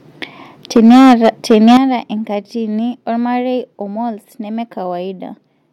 teniata enkatini olmarei o moles nemenekawaida